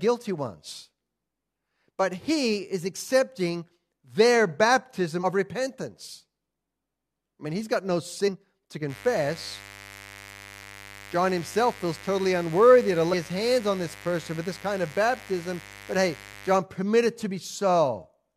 guilty ones. But he is accepting their baptism of repentance. I mean, he's got no sin to confess. John himself feels totally unworthy to lay his hands on this person with this kind of baptism, but hey, John permit it to be so.